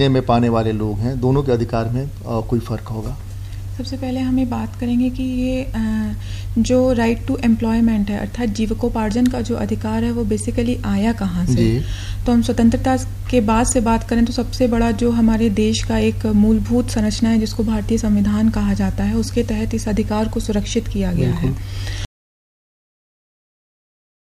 में पाने वाले लोग हैं दोनों के अधिकार में कोई फ़र्क होगा सबसे पहले हम ये बात करेंगे कि ये जो राइट टू एम्प्लॉयमेंट है अर्थात जीवकोपार्जन का जो अधिकार है वो बेसिकली आया कहाँ से तो हम स्वतंत्रता के बाद से बात करें तो सबसे बड़ा जो हमारे देश का एक मूलभूत संरचना है जिसको भारतीय संविधान कहा जाता है उसके तहत इस अधिकार को सुरक्षित किया गया है